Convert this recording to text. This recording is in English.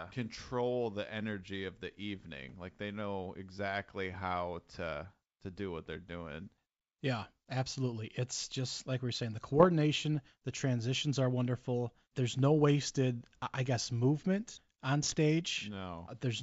control the energy of the evening. Like they know exactly how to to do what they're doing. Yeah, absolutely. It's just like we are saying, the coordination, the transitions are wonderful. There's no wasted, I guess, movement on stage. No. There's